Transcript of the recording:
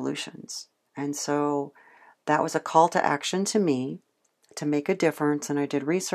solutions. And so that was a call to action to me to make a difference. And I did